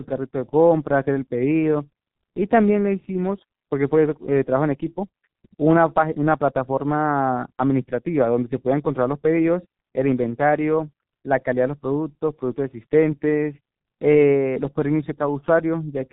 el carrito de compra, hacer el pedido. Y también le hicimos, porque fue eh, trabajo en equipo, una, pag- una plataforma administrativa donde se podían controlar los pedidos, el inventario, la calidad de los productos, productos existentes eh, los permisos de cada usuario, ya que